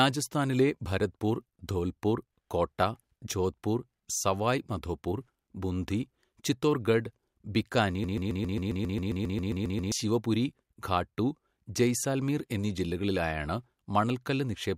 രാജസ്ഥാനിലെ ഭരത്പൂർ, ധോൽപൂർ, കോട്ട, ജോധ്പൂർ, സവായ് മധോപൂർ, ബുന്ദി, ചിത്തോർഗഡ്, ബിക്കാനീർ, ശിവപുരി, ഖാട്ടു, ജയ്സാൽമീർ എന്നീ ജില്ലകളിലായാണ് മണൽക്കല്ല്